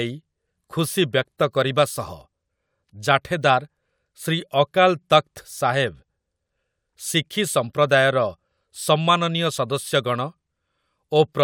ନେଇ ଖୁସି ବ୍ୟକ୍ତ କରିବା ସହ ଜାଠେଦାର୍ ଶ୍ରୀ ଅକାଲ୍ ତଖ୍‌ତ ସାହେବ୍, ଶିଖି ସମ୍ପ୍ରଦାୟର ସମ୍ମାନନୀୟ ସଦସ୍ୟଗଣ ଓ